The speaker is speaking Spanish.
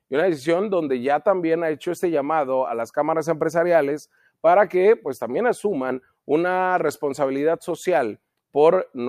y una decisión donde ya también ha hecho este llamado a las cámaras empresariales para que pues también asuman una responsabilidad social por